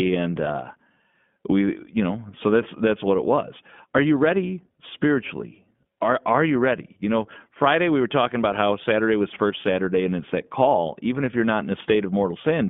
And, uh, we you know so that's that's what it was are you ready spiritually are are you ready you know friday we were talking about how saturday was first saturday and it's that call even if you're not in a state of mortal sin